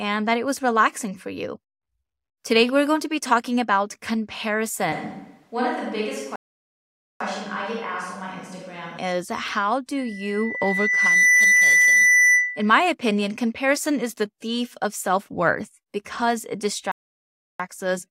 and that it was relaxing for you. Today, we're going to be talking about comparison. One of the biggest questions I get asked on my Instagram is How do you overcome comparison? In my opinion, comparison is the thief of self worth because it distracts us